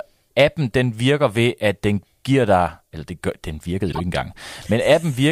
appen den virker ved, at den giver dig, eller det gør, den virkede jo ikke engang, men appen virkede,